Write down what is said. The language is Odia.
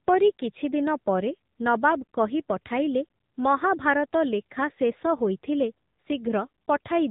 ଏପରି କିଛିଦିନ ପରେ ନବାବ୍ କହି ପଠାଇଲେ, ମହାଭାରତ ଲେଖା ଶେଷ ହୋଇଥିଲେ ଶୀଘ୍ର ପଠାଇ